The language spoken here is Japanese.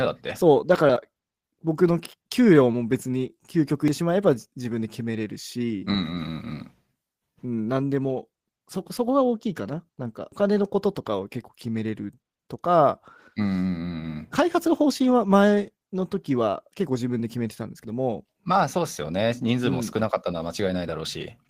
ね、だって。そう、だから僕の給与も別に究極言てしまえば自分で決めれるし、うんうんうん、何でもそこそこが大きいかななんか金のこととかを結構決めれるとか、うん、開発の方針は前の時は結構自分で決めてたんですけどもまあそうっすよね人数も少なかったのは間違いないだろうし、うん、